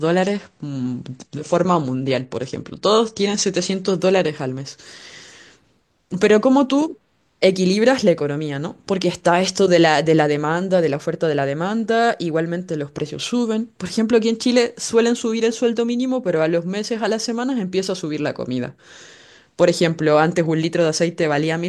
dólares mm, de forma mundial, por ejemplo? Todos tienen 700 dólares al mes. Pero ¿cómo tú equilibras la economía, ¿no? Porque está esto de la, de la demanda, de la oferta de la demanda, igualmente los precios suben. Por ejemplo, aquí en Chile suelen subir el sueldo mínimo, pero a los meses, a las semanas empieza a subir la comida. Por ejemplo, antes un litro de aceite valía mil